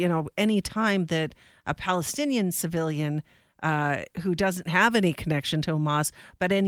know, any time that a Palestinian civilian uh, who doesn't have any connection to Hamas, but any